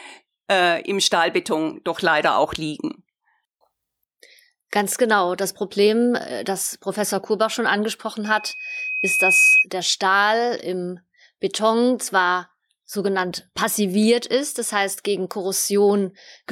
äh, im Stahlbeton doch leider auch liegen. Ganz genau. Das Problem, äh, das Professor Kurbach schon angesprochen hat, ist, dass der Stahl im Beton zwar sogenannt passiviert ist, das heißt gegen Korrosion